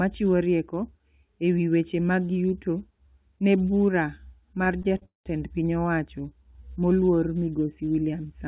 machiwo rieko ewi weche mg yuto ne bura mar jatend piny owacho moluor Migosi Wiliam